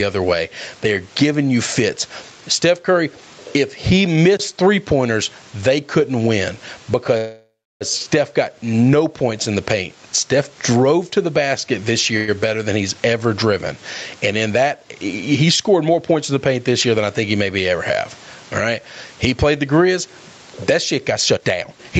other way. They are giving you fits. Steph Curry, if he missed three pointers, they couldn't win because Steph got no points in the paint. Steph drove to the basket this year better than he's ever driven. And in that, he scored more points in the paint this year than I think he maybe ever have. All right. He played the Grizz. That shit got shut down. He